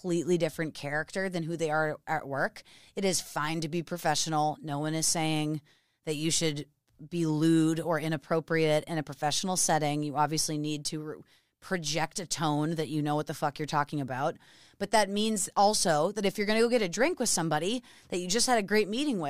different character than who they are at work. It is fine to be professional. No one is saying that you should be lewd or inappropriate in a professional setting. You obviously need to project a tone that you know what the fuck you're talking about. But that means also that if you're going to go get a drink with somebody that you just had a great meeting